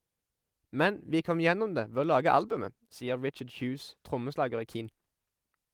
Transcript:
Men vi kom gjennom det ved å lage albumet, sier Richard Hughes, trommeslager i Keane.